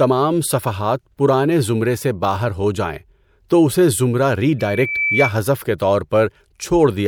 تمام صفحات پرانے زمرے سے باہر ہو جائیں تو اسے زمرہ ری ڈائریکٹ یا حذف کے طور پر چھوڑ دیا